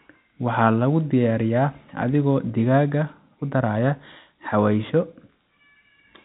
waxaa lagu diyaariyaa adigoo digaaga ku daraya xawaashyo